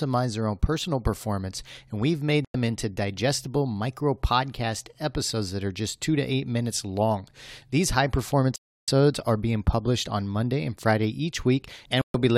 optimize their own personal performance, and we've made them into digestible micro podcast episodes that are just two to eight minutes long. These high performance episodes are being published on Monday and Friday each week and will be